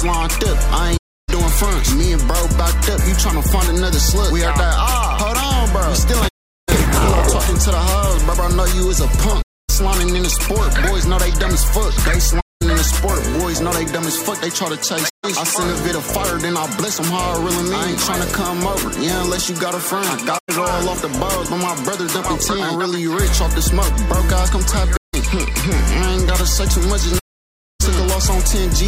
locked up, I doing fronts. Me and bro backed up, you tryna find another slut? We are that, ah, hold on. you is a punk. Baselining in the sport, boys know they dumb as fuck. Baselining in the sport, boys know they dumb as fuck. They try to chase this. I send a bit of fire, then I bless them how I really mean. I ain't tryna come over, yeah, unless you got a friend. I got it all off the bars, but my brother dumping 10. I'm really rich off the smoke, bro, guys come tap in. I ain't gotta say too much, it's took a loss on 10